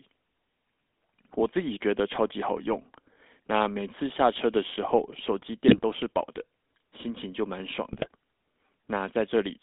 我自己觉得超级好用，那每次下车的时候手机电都是饱的，心情就蛮爽的。那在这里